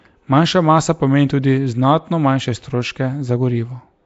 Manjša masa pomeni tudi znatno manjše stroške za gorivo.